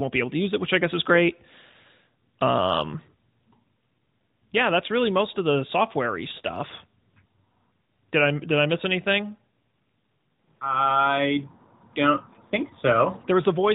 won't be able to use it, which I guess is great. Um, yeah, that's really most of the softwarey stuff. Did I did I miss anything? I don't think so. There was the voice